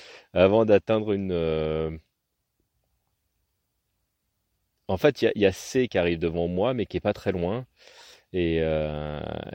avant d'atteindre une. En fait, il y, a C qui arrive devant moi, mais qui est pas très loin. Et,